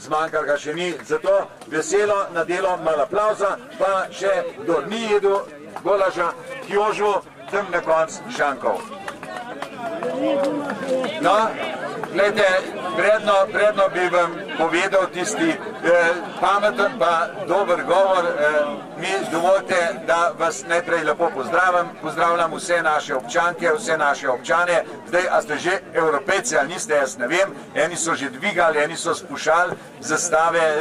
zmanjka ga še ni. Zato veselo na delo, malo aplauza, pa še do ni jedu golaža, ki jožu, tem na konc šankov. No, gledajte, predno, predno bi vam povedal tisti eh, pameten pa dober govor, eh, mi dovolite, da vas najprej lepo pozdravim, pozdravljam vse naše občanke, vse naše občane, zdaj, a ste že evropejci ali niste, jaz ne vem, eni so že dvigali, eni so spušali zastave eh,